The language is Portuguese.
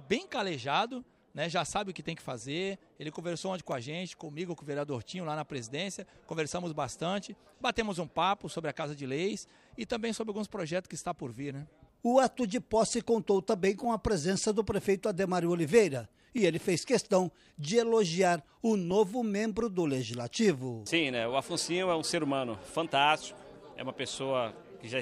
bem calejado, né? já sabe o que tem que fazer. Ele conversou ontem com a gente, comigo, com o vereador Tinho lá na presidência. Conversamos bastante, batemos um papo sobre a Casa de Leis e também sobre alguns projetos que está por vir. Né? O ato de posse contou também com a presença do prefeito Ademário Oliveira, e ele fez questão de elogiar o novo membro do Legislativo. Sim, né? o Afonso é um ser humano fantástico, é uma pessoa que já